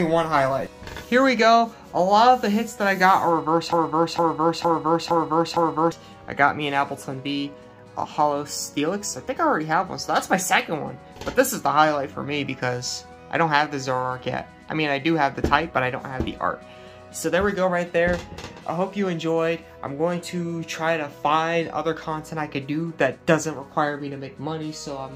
one highlight. Here we go. A lot of the hits that I got are reverse I got me an Appletun V, a holo Steelix. I think I already have one, so that's my second one. But this is the highlight for me because I don't have the Zoroark yet. I mean, I do have the type, but I don't have the art. So there we go right there. I hope you enjoyed. I'm going to try to find other content I could do that doesn't require me to make money so I'm